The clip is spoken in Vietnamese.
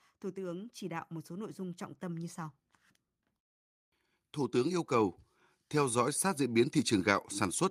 Thủ tướng chỉ đạo một số nội dung trọng tâm như sau. Thủ tướng yêu cầu theo dõi sát diễn biến thị trường gạo sản xuất